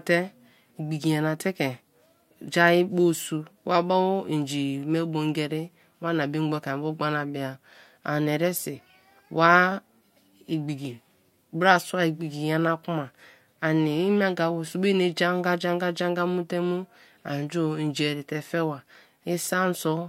te igbiki nyana te ke jaa bu sun; wa ba o inji me bo ngeri wana biogbon ke ini bio gbana bra, ani eresi, wa igbiki, brasua igbiki nyana kma, ini ja anga ja anga ja anga mu te mu an ju inji erite fe ba, isam so